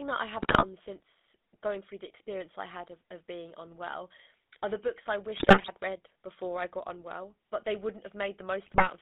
that I have done since going through the experience I had of, of being unwell are the books I wished I had read before I got unwell, but they wouldn't have made the most amount of